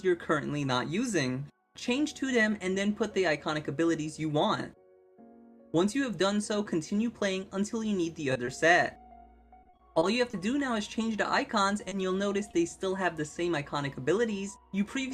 you're currently not using. Change to them and then put the Eikonic abilities you want. Once you have done so, continue playing until you need the other set. All you have to do now is change the Eikons and you'll notice they still have the same Eikonic abilities you previously